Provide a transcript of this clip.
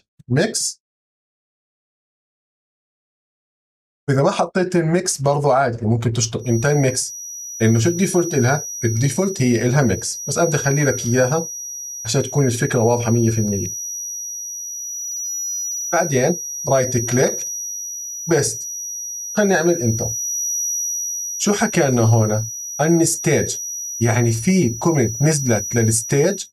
ميكس واذا ما حطيت الميكس برضو عادي ممكن تشطب امتى الميكس لانه شو الديفولت الها؟ الديفولت هي الها ميكس بس انا بدي اخلي لك اياها عشان تكون الفكره واضحه 100% بعدين رايت كليك بيست خلينا نعمل انتر شو حكى لنا هون ان ستيج يعني في كومنت نزلت للستيج